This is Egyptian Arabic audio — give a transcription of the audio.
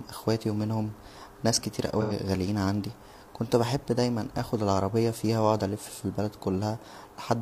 اخواتى ومنهم ناس كتير اوى غاليين عندى كنت بحب دايما اخد العربيه فيها واقعد الف فالبلد كلها لحد